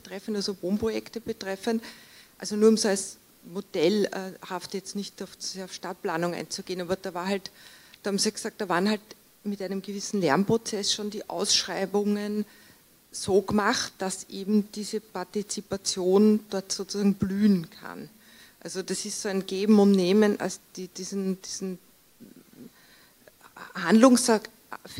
betreffend, also Wohnprojekte betreffend, also nur um so als modellhaft äh, jetzt nicht auf, auf Stadtplanung einzugehen, aber da war halt, da haben sie gesagt, da waren halt mit einem gewissen Lernprozess schon die Ausschreibungen so gemacht, dass eben diese Partizipation dort sozusagen blühen kann. Also das ist so ein Geben und Nehmen, als die, diesen, diesen Handlungsfeld